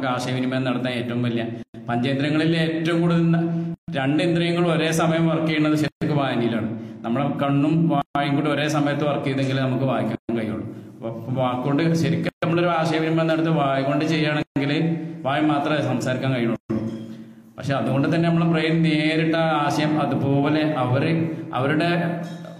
ആശയവിനിമയം നടത്താൻ ഏറ്റവും വലിയ പഞ്ചേന്ദ്രങ്ങളിൽ ഏറ്റവും കൂടുതൽ രണ്ട് ഇന്ദ്രിയങ്ങൾ ഒരേ സമയം വർക്ക് ചെയ്യുന്നത് ശരിക്കും വായനയിലാണ് നമ്മുടെ കണ്ണും വായും കൂടി ഒരേ സമയത്ത് വർക്ക് ചെയ്തെങ്കിൽ നമുക്ക് വായിക്കാൻ കഴിയുള്ളൂ വാക്കുകൊണ്ട് ശരിക്കും നമ്മളൊരു ആശയവിനിമയം നടത്തി വായ കൊണ്ട് ചെയ്യുകയാണെങ്കിൽ വായ മാത്രമേ സംസാരിക്കാൻ കഴിയുള്ളൂ പക്ഷെ അതുകൊണ്ട് തന്നെ നമ്മളെ ബ്രെയിൻ നേരിട്ട് ആ ആശയം അതുപോലെ അവർ അവരുടെ